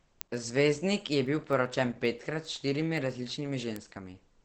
Zvezdnik je bil poročen petkrat s štirimi različnimi ženskami.